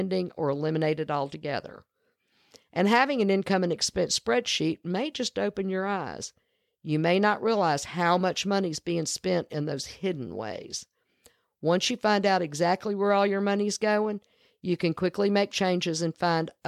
spending or eliminate it altogether. And having an income and expense spreadsheet may just open your eyes. You may not realize how much money is being spent in those hidden ways. Once you find out exactly where all your money is going, you can quickly make changes and find